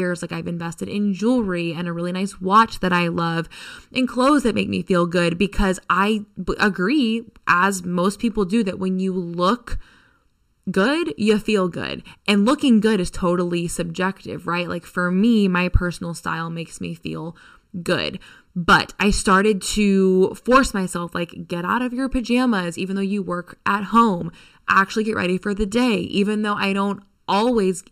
years, like I've invested in jewelry and a really nice watch that I love and clothes that make me feel good because I b- agree, as most people do, that when you look good, you feel good. And looking good is totally subjective, right? Like for me, my personal style makes me feel good. But I started to force myself, like, get out of your pajamas, even though you work at home, actually get ready for the day, even though I don't always